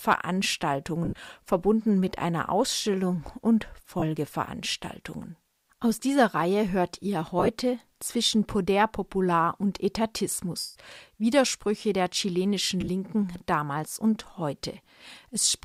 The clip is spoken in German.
Veranstaltungen, verbunden mit einer Ausstellung und Folgeveranstaltungen. Aus dieser Reihe hört ihr heute zwischen Poder Popular und Etatismus, Widersprüche der chilenischen Linken damals und heute. Es